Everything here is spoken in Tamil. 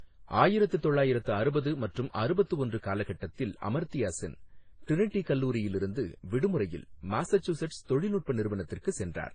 ஆயிரத்து தொள்ளாயிரத்து அறுபது மற்றும் அறுபத்து ஒன்று காலகட்டத்தில், அமர்த்யாசென், ட்ரினிட்டி கல்லூரியில் இருந்து விடுமுறையில் மாசசூசெட்ஸ் தொழில்நுட்ப நிறுவனத்திற்கு சென்றார்.